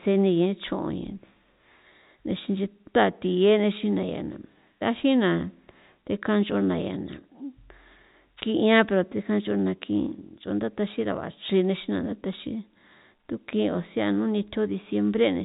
eni geꞌen chjon nexin nchi taꞌa tiye nexina na tajina tekjanxion na ya na kinꞌa pero thejan chon na̱ kin chunda taxin naraba xinexin na ba thi tukin osea unitjao diciembre